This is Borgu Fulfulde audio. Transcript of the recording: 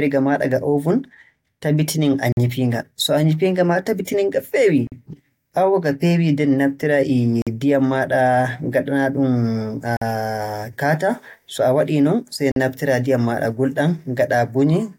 defirga maaɗa nga 'oven', tabitin nyifii-nga. So a nyifii-nga maa tabitin nga feewii. Ɓaawo nga feewii nden naftiraa e ndiyam maaɗa, ngaɗanaa-ɗum kaata. So a waɗii non, sey naftiraa ndiyam maaɗa gulɗam, ngaɗaa buƴe,